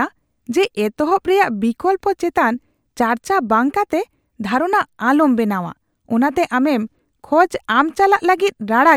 ᱡᱮ ᱮᱛᱚᱦᱚᱵ ᱨᱮᱭᱟᱜ ᱵᱤᱠᱞᱚᱯᱠᱚ ᱪᱮᱛᱟᱱ ᱪᱟᱨᱪᱟ ᱵᱟᱝ ᱠᱟᱛᱮ ᱫᱷᱟᱨᱚᱱᱟ ᱟᱞᱚᱢ ᱵᱮᱱᱟᱣᱟ, ᱚᱱᱟᱛᱮ ᱟᱢᱮᱢ ᱠᱷᱚᱡ ᱟᱢ ᱪᱟᱞᱟᱜ ᱞᱟᱹᱜᱤᱫ ᱨᱟᱲᱟ